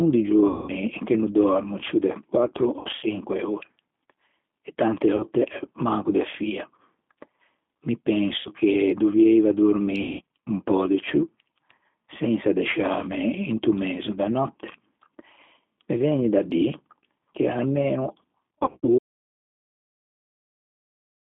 di giorni che no dòrmo ciù de quattro ò çinque oe e tante òtte manco de fia. Mi penso che dovieiva dormî un pö de ciù sensa addesciâme into mezo da nòtte. Me vëgne da dî che armeno eutt'oe ïsâ